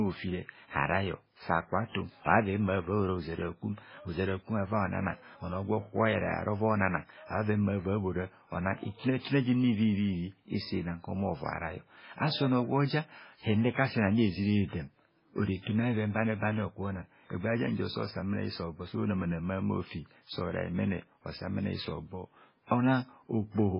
hofire sam ha raio sa ka atun bhaven ma bhora oza akum oza akum oza a kum ava honana onor gwo kubho oyara yare ovo nana b haven mava bhora ona itune tune jinne ivivi isina homovoi araiyor asi onor gwo ja hene kasen ani ezire dam ora itune a'bheven banibai okubho ona egba jen joso sa mene hisohobor mmonama nam mene bha ma hofi sorai mene osar mene hiso obo ona okpoho.